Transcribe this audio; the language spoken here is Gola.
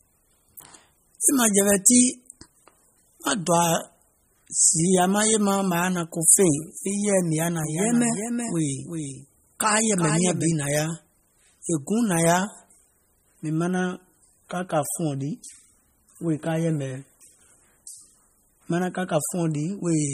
Ɓìèmȧŋjɛ̀ẁɛ̀ tii maŋ dòȧ zììya maŋ yaȧ naȧŋ ko feìŋ e yèɛ mìŋ yaȧ naȧŋ yɛɛmɛ wèè kaa yɛ̀mɛ̀ miȧŋ bi nàŋ yaȧ, è guùŋ nȧŋ yaȧ, mìŋ manaŋ ka kȧ fùɔ̀ŋ ɗì wèè